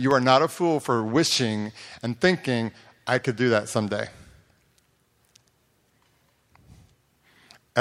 You are not a fool for wishing and thinking, I could do that someday.